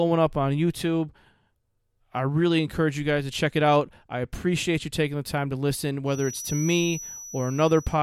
blowing up on YouTube. I really encourage you guys to check it out. I appreciate you taking the time to listen, whether it's to me or another